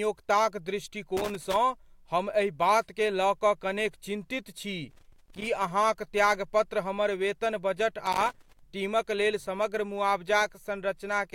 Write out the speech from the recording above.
नियोक्ताक दृष्टिकोणसँ हम एहि बातकेँ लय कऽ कनेक चिन्तित छी कि अहाँक त्यागपत्र हमर वेतन बजट आ टीमक लेल समग्र मुआवजाक संरचनाकेँ